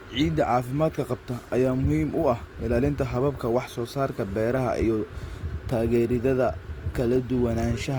Ciidda caafimaadka qabta ayaa muhiim u ah ilaalinta hababka wax soo saarka beeraha iyo taageeridda kala duwanaanshaha